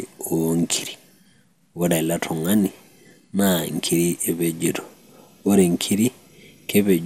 onkiri. Ore ele tung'ani naa inkiri epejito, ore inkiri kepeji